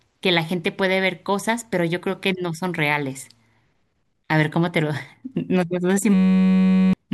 que la gente puede ver cosas, pero yo creo que no son reales. A ver, ¿cómo te lo... No, no sé si me